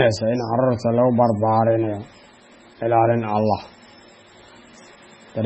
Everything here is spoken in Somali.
in carruurta lagu barbaarinayo ilaalin Allah,